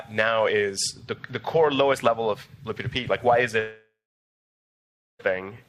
now is the, the core lowest level of libp2p Like, why is it thing